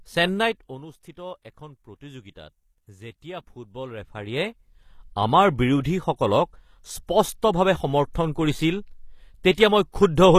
চেন্নাইত অনুষ্ঠিত এখন প্ৰতিযোগিতাত যেতিয়া ফুটবল ৰেফাৰীয়ে আমাৰ বিৰোধীসকলক স্পষ্টভাৱে সমৰ্থন কৰিছিল তেতিয়া মই ক্ষুব্ধ